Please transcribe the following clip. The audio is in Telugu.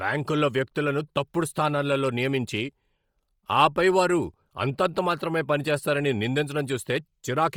బ్యాంకుల్లో వ్యక్తులను తప్పుడు స్థానాలలో నియమించి, ఆపై వారు అంతంతమాత్రమే పనిచేస్తారని నిందించడం చూస్తే చిరాకేస్తుంది.